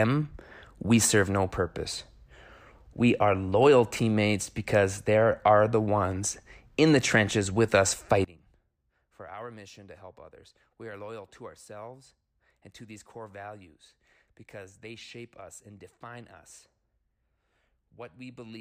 them, we serve no purpose. We are loyal teammates because they are the ones in the trenches with us fighting for our mission to help others. We are loyal to ourselves and to these core values because they shape us and define us. What we believe